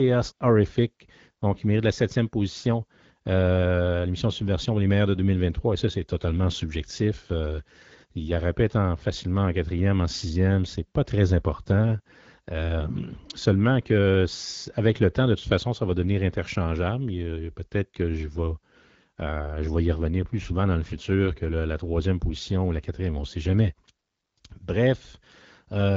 Chaos Horrific, donc qui mérite la septième position l'émission Subversion pour les meilleurs de 2023, et ça, c'est totalement subjectif. Il y a en, facilement en quatrième, en sixième, c'est pas très important. Euh, seulement que avec le temps, de toute façon, ça va devenir interchangeable. Peut-être que je vais, euh, je vais y revenir plus souvent dans le futur que la troisième position ou la quatrième, on ne sait jamais. Bref, euh,